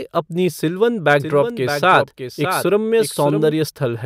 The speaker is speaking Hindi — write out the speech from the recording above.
अपनी सिल्वन बैकड्रॉप के साथ एक सुरम्य सौंदर्य स्थल